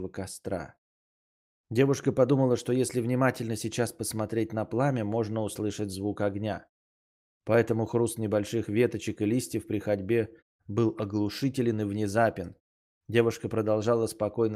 костра. Девушка подумала, что если внимательно сейчас посмотреть на пламя, можно услышать звук огня поэтому хруст небольших веточек и листьев при ходьбе был оглушителен и внезапен. Девушка продолжала спокойно